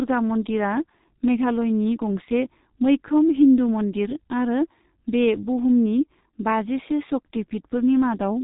दुर्गा मन्दिरा मेघालयनि गंसे मैखोम हिन्दु मन्दिर आरो बे बुहुमनि बाजिसे शक्ति पीठफोरनि मादाव